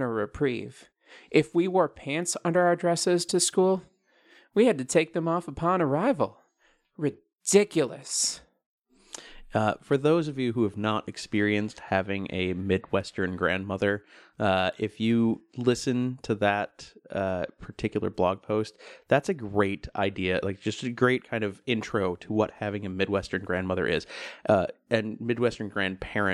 a reprieve. If we wore pants under our dresses to school, we had to take them off upon arrival. Ridiculous. Uh, for those of you who have not experienced having a Midwestern grandmother, uh, if you listen to that uh, particular blog post, that's a great idea, like just a great kind of intro to what having a Midwestern grandmother is, uh, and Midwestern grandparent